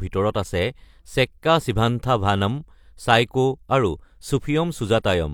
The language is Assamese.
ভিতৰত আছে চেক্কা চিভান্থা ভানম, চাইকো আৰু ছুফিয়ম সুজাতায়ম।